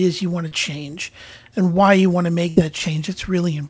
is you want to change and why you want to make that change. It's really